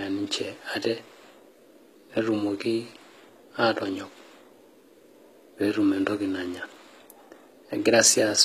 ninche ate, netumoki atonyok, petum entoki nanya. Egira si aas